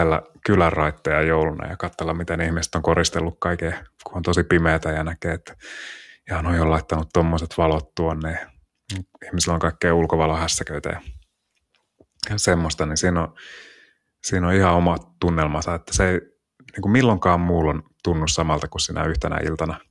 kylän jouluna ja katsella, miten ihmiset on koristellut kaikkea, kun on tosi pimeätä ja näkee, että ja on jo laittanut tuommoiset valot tuonne. Ihmisillä on kaikkea ulkovalohässäköitä ja, ja semmoista, niin siinä on, siinä on ihan oma tunnelmansa, että se ei niin kuin milloinkaan muulla on tunnu samalta kuin sinä yhtenä iltana